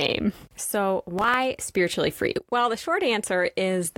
name. So, why spiritually free? Well, the short answer is